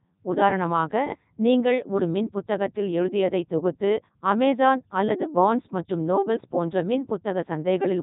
உதாரணமாக, நீங்கள் ஒரு மின்புத்தகத்தில் எழுதியதைத் தொகுத்து அமேசான் அல்லது பார்ன்ஸ் மற்றும் நோபல்ஸ் போன்ற மின்புத்தக சந்தைகளில்